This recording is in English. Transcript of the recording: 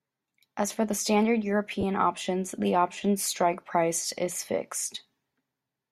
As for the standard European options, the option's strike price is fixed.